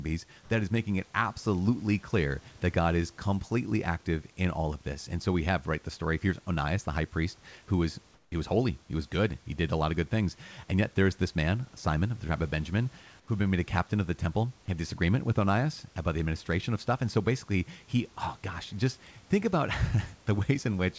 Maccabees that is making it absolutely clear that God is completely active in all of this. And so we have, right, the story. Here's Onias, the high priest, who was he was holy. He was good. He did a lot of good things. And yet there is this man, Simon of the tribe of Benjamin, who'd been made a captain of the temple, had disagreement with Onias about the administration of stuff. And so basically he, oh gosh, just think about the ways in which